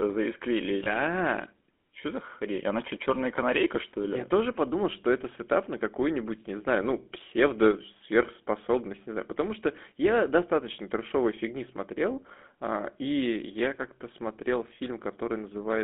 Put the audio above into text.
заискрились. Да. Что за хрень? Она что, черная канарейка, что ли? Я тоже подумал, что это сетап на какую-нибудь, не знаю, ну, псевдо-сверхспособность, не знаю. Потому что я достаточно трешовой фигни смотрел, а, и я как-то смотрел фильм, который